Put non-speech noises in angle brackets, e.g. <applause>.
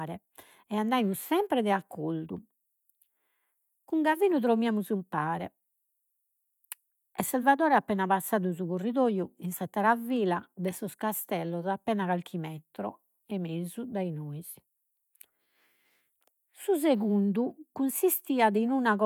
e andaimus sempre de accordu. Cun Gavinu drommiamus umpare, e Salvadore appena passadu su corridoiu in s'attera fila de sos castellos appena carchi metro e mesu dai nois. Su segundu <unintelligible> in una